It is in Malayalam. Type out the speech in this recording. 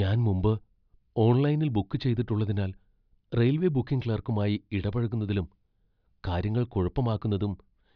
ഞാൻ മുമ്പ് ഓൺലൈനിൽ ബുക്ക് ചെയ്തിട്ടുള്ളതിനാൽ റെയിൽവേ ബുക്കിംഗ് ക്ലർക്കുമായി ഇടപഴകുന്നതിലും കാര്യങ്ങൾ കുഴപ്പമാക്കുന്നതും